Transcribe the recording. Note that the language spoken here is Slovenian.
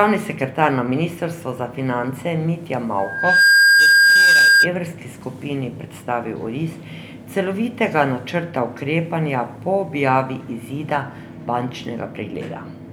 sekretar na ministrstvu za finance Mitja Mavko je včeraj evrski skupini predstavil oris celovitega načrta ukrepanja po objavi izida bančnega pregleda.